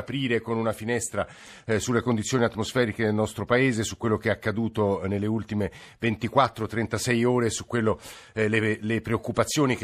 aprire con una finestra eh, sulle condizioni atmosferiche del nostro Paese, su quello che è accaduto nelle ultime 24-36 ore, su quello, le, le preoccupazioni che